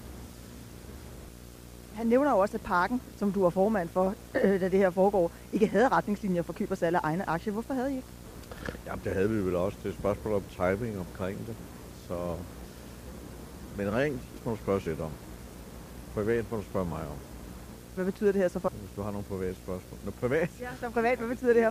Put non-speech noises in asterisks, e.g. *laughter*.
han nævner jo også, at parken, som du var formand for, *clears throat* da det her foregår, ikke havde retningslinjer for køb og salg af egne aktier. Hvorfor havde I ikke Jamen, det havde vi vel også. Det er et spørgsmål om timing omkring det. Så men rent, må du spørge Susette om. Privat må du spørge mig om. hvad betyder det her så for Hvis du har nogle private spørgsmål. Nå, privat? Ja, så privat, hvad betyder det her